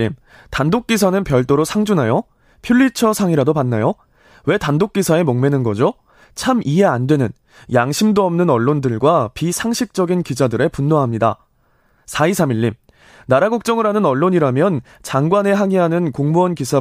단독 기사는 별도로 상 주나요? 퓰리처 상이라도 받나요? 왜 단독 기사에 목매는 거죠? 참 이해 안 되는 양심도 없는 언론들과 비상식적인 기자들의 분노합니다. 4231님, 나라 걱정을 하는 언론이라면 장관에 항의하는 공무원